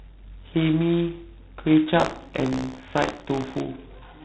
Hae Mee Kuay Chap and Fried Tofu